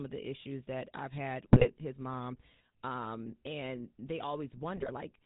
of the issues that I've had with his mom. Um, and they always wonder, like,